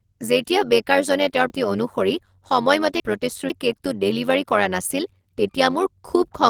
যেতিয়া বেকাৰজনে তেওঁৰ প্ৰতিশ্ৰুতি অনুসৰি সময়মতে কে'কটো ডেলিভাৰী কৰা নাছিল তেতিয়া মোৰ খুব